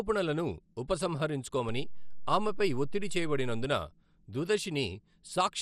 ఆరోపణలను ఉపసంహరించుకోమని ఆమెపై ఒత్తిడి చేయబడినందున, దుదషిని సాక్షి